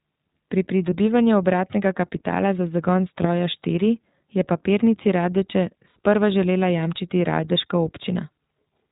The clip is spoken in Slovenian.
Pri pridobivanju obratnega kapitala za zagon stroja štiri je Papirnici Radeče sprva želela jamčiti radeška občina.